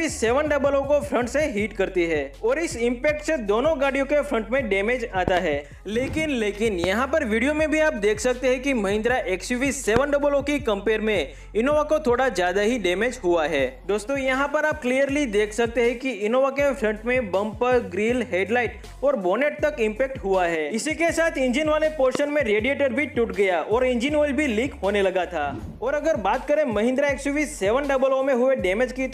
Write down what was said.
seven double O को front से heat करती है और इस इम्पैक्ट से दोनों गाड़ियों के फ्रंट में डैमेज आता है लेकिन लेकिन यहाँ पर वीडियो में भी आप देख सकते हैं कि Mahindra XUV seven double O की कंपेयर में इनोवा को थोड़ा ज्यादा ही डैमेज हुआ है दोस्तों यहाँ पर आप क्लियरली देख सकते हैं कि इनोवा के फ्रंट में बम्पर ग्रिल हेडलाइट और बोनेट तक इम्पेक्ट हुआ है इसी के साथ इंजिन वाले पोर्शन में रेडिएटर भी टूट गया और इंजिन ऑयल भी लीक होने लगा था और अगर बात करें Mahindra XUV seven double O में हुए डैमेज की तो